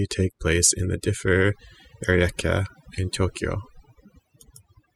take place in the Differ Ariake in Tokyo.